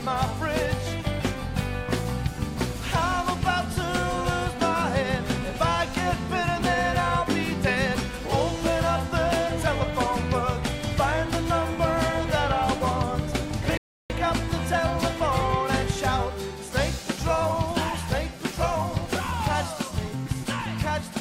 my fridge. I'm about to lose my head. If I get bitten, then I'll be dead. Open up the telephone book, find the number that I want, pick up the telephone.